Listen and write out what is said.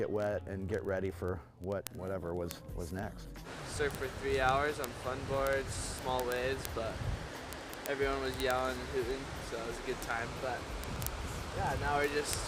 wet, and get ready for what whatever was, was next. Surf for three hours on fun boards, small waves, but everyone was yelling and hooting, so it was a good time. But yeah, now we're just